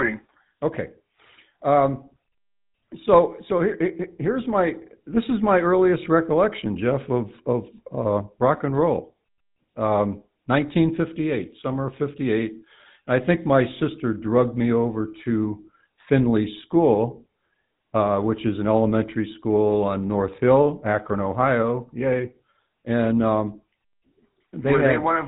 Okay. okay. Um, so so here, here's my this is my earliest recollection, Jeff, of of uh, rock and roll, um, 1958, summer of '58. I think my sister drugged me over to Finley School, uh, which is an elementary school on North Hill, Akron, Ohio. Yay! And um, they were had, they one of